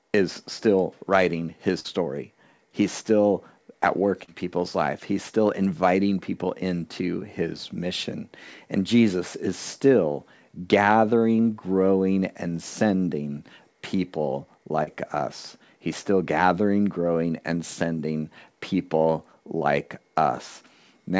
is still writing his story. He's still at work in people's life. He's still inviting people into his mission. And Jesus is still gathering, growing, and sending people like us. He's still gathering, growing, and sending people like us.